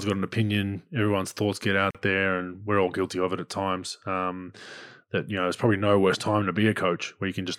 got an opinion. Everyone's thoughts get out there, and we're all guilty of it at times. Um, that you know, it's probably no worse time to be a coach where you can just